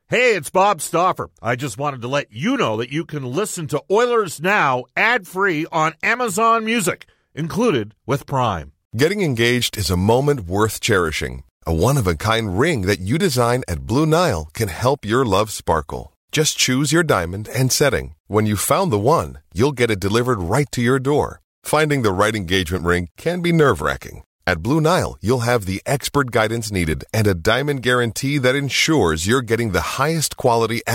Hey, it's Bob Stauffer. I just wanted to let you know that you can listen to Oilers Now ad free on Amazon Music, included with Prime. Getting engaged is a moment worth cherishing. A one of a kind ring that you design at Blue Nile can help your love sparkle. Just choose your diamond and setting. When you've found the one, you'll get it delivered right to your door. Finding the right engagement ring can be nerve wracking. At Blue Nile, you'll have the expert guidance needed and a diamond guarantee that ensures you're getting the highest quality